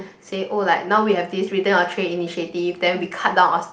say oh like now we have this return our tray initiative then we cut down our